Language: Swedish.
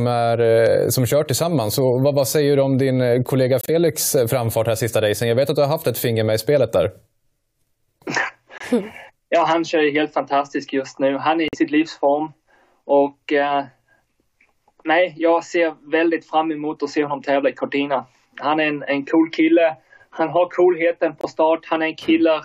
är, eh, som kör tillsammans. Så vad, vad säger du om din eh, kollega Felix eh, framfart här sista racen? Jag vet att du har haft ett finger med i spelet där. Ja, han kör ju helt fantastiskt just nu. Han är i sitt livsform. Och eh, nej, jag ser väldigt fram emot att se honom tävla i Cortina. Han är en, en cool kille. Han har coolheten på start. Han är en killer.